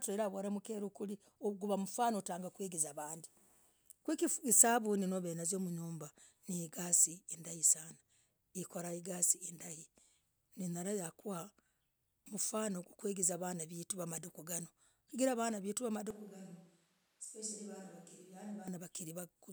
natwlah. hilah, havolah. guvaa mfano utanga kuigiza. vaandi ku, hisabuni neevenayoo mnyumbah, nigasii, indaii sana, inyallah yakwa mfano speshalii vana wakuzuzu yakura. igasii, yakuingiza vaaduu ikora